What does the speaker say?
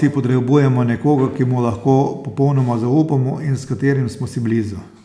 potrebujemo nekoga, ki mu lahko popolnoma zaupamo in s katerim smo si blizu.